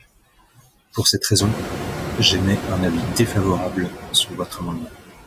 Pour cette raison, j’émets un avis défavorable sur votre amendement.